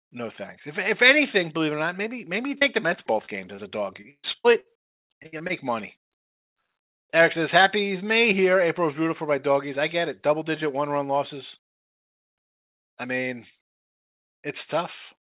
No thanks. If if anything, believe it or not, maybe maybe you take the Mets both games as a dog. You split and you make money. Eric says, Happy May here. April's beautiful my doggies. I get it. Double digit one run losses. I mean, it's tough.